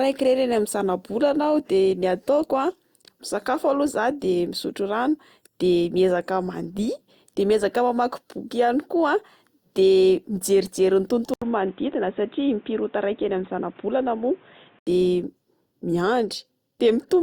taraiky irery eny amin'ny zana-bolana aho de ny ataoko misakafo aloha zà. De misotro rano, de miezaka mandihy de miezaka mamaky boky ihany koa, de mijerijery ny tontolo manodidina. Satria impiry ho taraiky eny amin'ny zana-bolana moa, de miandry, de